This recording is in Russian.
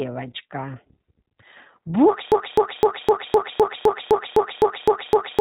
девочка. «Буксир!»